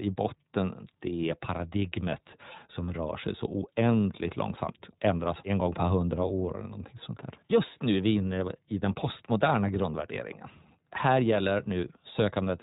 i botten. Det är paradigmet som rör sig så oändligt långsamt. Ändras en gång per hundra år eller någonting sånt där. Just nu är vi inne i den postmoderna grundvärderingen. Här gäller nu sökandet